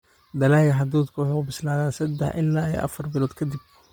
Dalagga hadhuudhku waxa uu bislaadaa sadah ila iyo afar bilood ka dib.